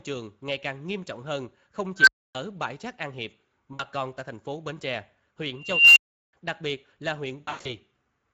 trường ngày càng nghiêm trọng hơn không ở bãi rác An Hiệp mà còn tại thành phố Bến Tre, huyện đặc biệt là huyện Ba Tri.